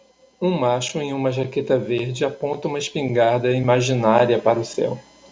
Um macho em uma jaqueta verde aponta uma espingarda imaginária para o céu.